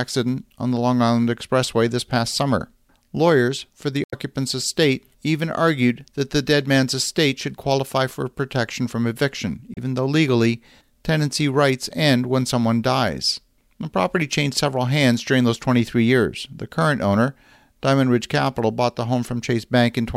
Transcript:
accident on the Long Island Expressway this past summer. Lawyers for the occupant's estate even argued that the dead man's estate should qualify for protection from eviction, even though legally tenancy rights end when someone dies. The property changed several hands during those 23 years. The current owner, Diamond Ridge Capital, bought the home from Chase Bank in